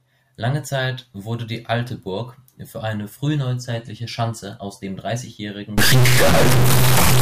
Lange Zeit wurde die Alteburg für eine frühneuzeitliche Schanze aus dem Dreißigjährigen Krieg gehalten.